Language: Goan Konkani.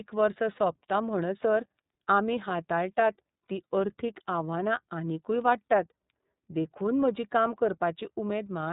वर्स सोंपता म्हणसर, आमी हाताळटात ती अर्थीक आव्हानां आनीकूय वाडटात, देखून म्हजी काम करपाची उमेद